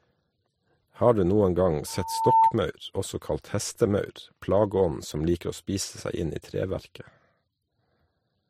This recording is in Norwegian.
Har du noen gang sett stokkmaur, også kalt hestemaur, plageånden som liker å spise seg inn i treverket?